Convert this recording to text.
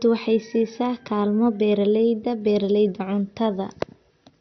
waxay siisaa kaalmo beeralayda beeralayda cuntada.